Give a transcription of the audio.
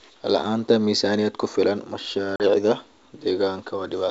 La'aanta miisaaniyad ku filan mashaariicda deegaanka waa dhibaato.